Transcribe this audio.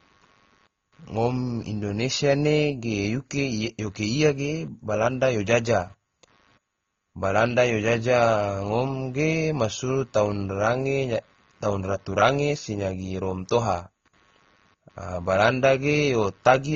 ngom indonesia ne ge yuke ia ge balanda yo jajah, balanda yo jajah ngom ge, ma suru tahun ratu range se nyagi romtoha, a balanda ge yo tagi